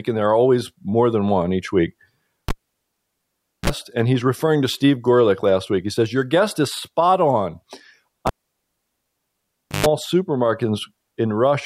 and there are always more than one each week, guest, and he's referring to Steve Gorlick last week, he says, Your guest is spot on. small supermarkets in Russia